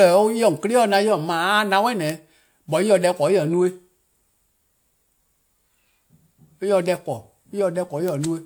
:dao' eh 'ye :on 'klei' :na en-: mor-: :a 'ye :na 'suh :dhih 'o, jorwor: en se no deh :korn en 'ye no. En se deh :korn en se deh :korn en 'ye-a no.